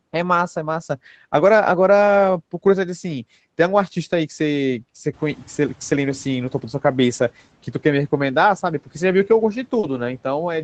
é massa, é massa. Agora, agora, por curiosidade, assim, tem algum artista aí que você, que você, conhe- que você, que você lembra, assim, no topo da sua cabeça, que tu quer me recomendar, sabe? Porque você já viu que eu gosto de tudo, né? Então é